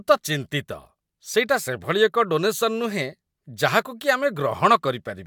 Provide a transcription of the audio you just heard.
ତ ଚିନ୍ତିତ! ସେଇଟା ସେଭଳି ଏକ ଡୋନେସନ୍ ନୁହେଁ ଯାହାକୁ କି ଆମେ ଗ୍ରହଣ କରିପାରିବା।